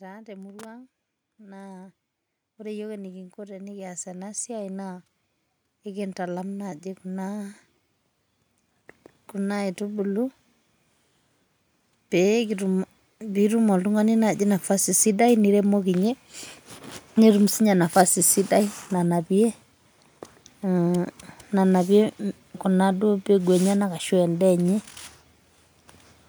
taa temurua ang',naa ore yiok enikinko tenikias enasiai, naa enkintalam naji kuna kuna aitubulu, pekitum pitum oltung'ani naji nafasi sidai niremokinye, netum sinye nafasi sidai nanapie, nanapie kuda duo peku enyanak ashu endaa enye,.